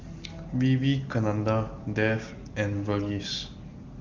Vivekananda Dev and Verghese